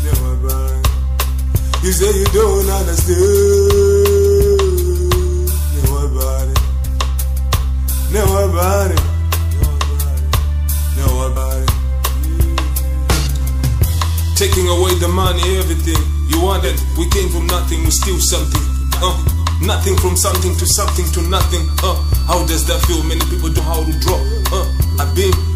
You say you don't understand. about it. Know about it. Taking away the money, everything. You understand? We came from nothing, we steal something. Uh, nothing from something to something to nothing. Uh, how does that feel? Many people know how to draw. Uh, I've been